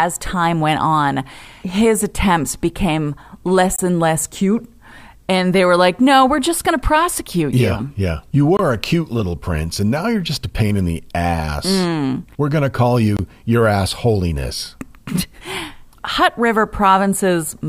as time went on, his attempts became less and less cute. And they were like, no, we're just going to prosecute you. Yeah, yeah. You were a cute little prince, and now you're just a pain in the ass. Mm. We're going to call you Your Ass Holiness. Hutt River Province's